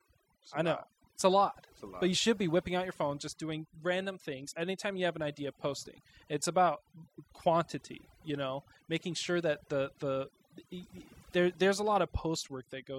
It's know. It's a lot. It's a lot. But you should be whipping out your phone, just doing random things. Anytime you have an idea, posting. It's about quantity, you know, making sure that the the there there's a lot of post work that goes